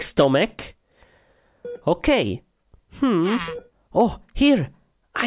stomach. Okay. Hmm. Oh, here. I